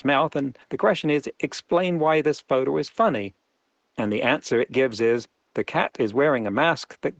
mouth, and the question is, explain why this photo is funny. And the answer it gives is, the cat is wearing a mask that